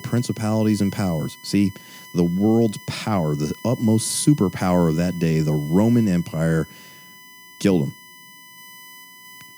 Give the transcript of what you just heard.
principalities and powers. See, the world's power, the utmost superpower of that day, the Roman Empire, killed him